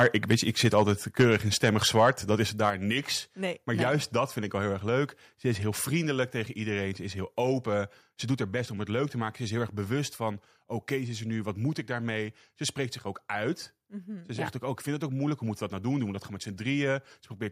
Maar ik, weet je, ik zit altijd keurig in stemmig zwart. Dat is daar niks. Nee, maar juist dat vind ik wel heel erg leuk. Ze is heel vriendelijk tegen iedereen. Ze is heel open. Ze doet haar best om het leuk te maken. Ze is heel erg bewust van... oké, ze is er nu, wat moet ik daarmee? Ze spreekt zich ook uit. Mhm. ze zegt ook, oh, ik vind het ook moeilijk. We moeten dat nou doen? Doen moeten dat gewoon met z'n drieën? Ze probeert